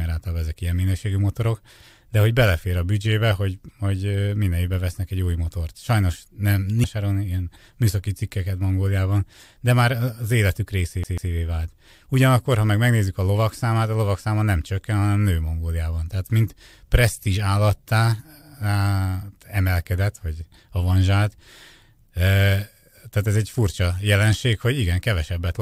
mert általában ezek ilyen minőségű motorok, de hogy belefér a büdzsébe, hogy, hogy minden évben vesznek egy új motort. Sajnos nem, nincs vásárolni, ilyen műszaki cikkeket Mongóliában, de már az életük részévé vált. Ugyanakkor, ha meg megnézzük a lovak számát, a lovak száma nem csökken, hanem nő Mongóliában. Tehát mint presztízs állattá emelkedett, vagy avanzsát, tehát ez egy furcsa jelenség, hogy igen, kevesebbet